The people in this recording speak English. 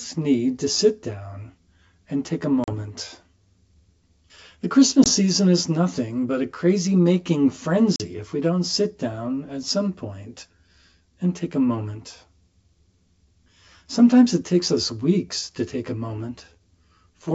need to sit down and take a moment. The Christmas season is nothing but a crazy making frenzy if we don't sit down at some point and take a moment. Sometimes it takes us weeks to take a moment, four